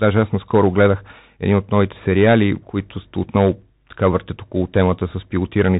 аз наскоро гледах един от новите сериали, които отново така въртят около темата с пилотираните